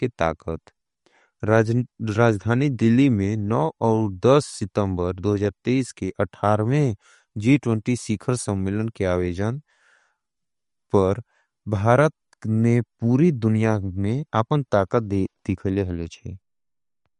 के ताकत, राजधानी दिली में और सितमबर के अथारमे सीखर सम्मिलन के आवेजन पर भारत पूरी दुनिया में आपन ताकत देखा ले हले छे।